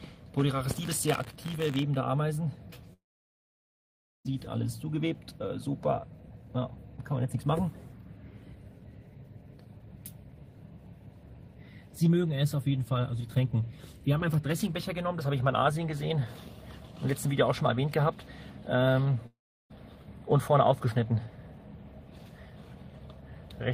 Polyraris Diebes, sehr aktive, webende Ameisen. sieht, alles zugewebt. Äh, super. Ja, kann man jetzt nichts machen. Sie mögen es auf jeden Fall, also die Tränken. Wir haben einfach Dressingbecher genommen, das habe ich mal in Asien gesehen. Im letzten Video auch schon mal erwähnt gehabt. Ähm, und vorne aufgeschnitten. Recht